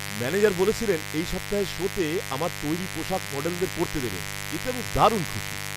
Manager বলেছিলেন এই সপ্তাহের শোতে আমার তৈরি পোশাক মডেলদের পরতে দেবেন, এতে আমি দারুণ খুশি।